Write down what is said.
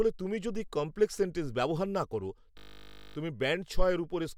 তুমি যদি complex sentence ব্যবহার না কর, তুমি ব্যান্ড ছয়ের উপরে